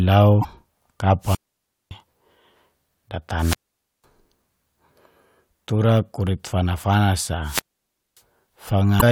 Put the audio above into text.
lau kapal datanak. Tura kurit fanas-fanas a, fanga